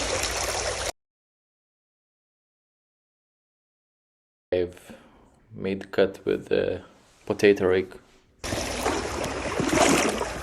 I've made cut with the potato rake.